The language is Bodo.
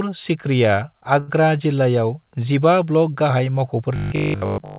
सीकरीया आगरा जिल्लायाव जिबा ब्लक गाहाय मावख'फोरनि गेजेराव गंसे।